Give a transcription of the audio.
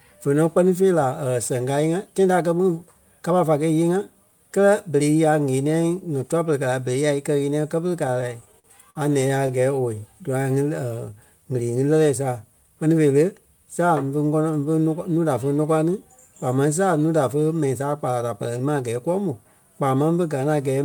vé nɔ kpɛ́ni fêi la sɛŋ kaa íyee-ŋa tãi da a kɛ́ kpîŋ kapa fá kɛ̀ íyee-ŋa kɛlɛ berei ya ŋ̀ɛ́niɛi ŋa tûa-pere kɛ la berei ya í kɛ-ɣeniɛi kɛ́ pere kaa lai a nɛ́ ya a gɛɛ owei dûa ŋí ɣele ŋí lɛ́lɛ saa kpɛ́ni fêi le saa mvé ŋɔnɔŋ fe nuu fe nuu kɔ- núu da fé ńokwa ni kpaa máŋ saa núu da fe mɛni saa kpala da pɛlɛ ti ma gɛɛ kúwɔ mò kpaa máŋ fe gaa ti a gɛɛ